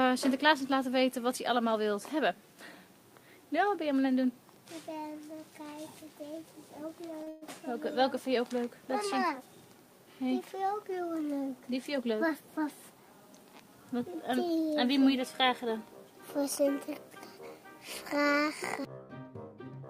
Sinterklaas het laten weten wat hij allemaal wil hebben. Nou, wat ben je allemaal aan het doen? Ik ben kijken, deze is ook leuk. Welke, welke vind je ook leuk? Laat zien. Die vind je ook heel leuk. Die vind je ook leuk? En Wat, aan wie moet je dat vragen dan? Voor Sinterklaas vragen.